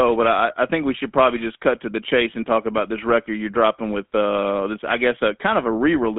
go, but I, I, think we should probably just cut to the chase and talk about this record you're dropping with uh, this. I guess a, kind of a re-release